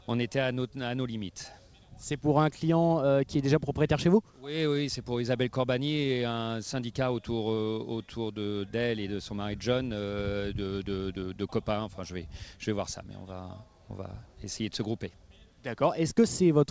on était à nos limites. C'est pour un client euh, qui est déjà propriétaire chez vous Oui, oui, c'est pour Isabelle Corbani et un syndicat autour, euh, autour d'elle et de son mari John, euh, de, copains. Enfin, je vais, je vais voir ça, mais on va, on va essayer de se grouper. D'accord. Est-ce que c'est votre